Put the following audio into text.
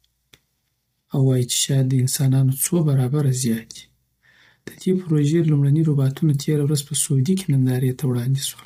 او وایی چی شاید د انسانانو څو برابر زیات وی د دی پروژی لمړنی روباتونه تیره ورځ په سعودی کی ننداری ته وړاندی سول